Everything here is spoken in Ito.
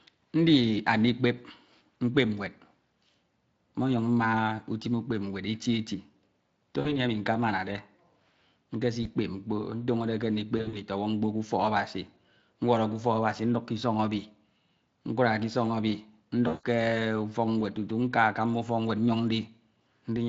Ndi undikpep, mkpep nwed, mọnyun mma utim ukpep eti eti Toño enu nkemanade nsikpep mkpo, nteñode ke ndikped nditọnwoñ mkpo ke ufok Abasi, mooro ke ufok Abasi nduk ke isọn ebi nkura ke isọñ ebi nduk ke ufok nwed tutu nka akamba ufọk nwed nnyoñ nde, ndinyun